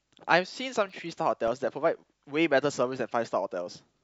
I've seen some three star hotels that provide way better service than five star hotels